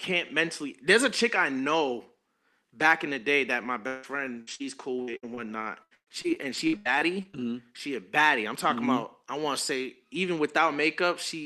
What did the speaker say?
can't mentally. There's a chick I know back in the day that my best friend she's cool with and whatnot. She and she a baddie. Mm-hmm. She a baddie. I'm talking mm-hmm. about. I want to say even without makeup, she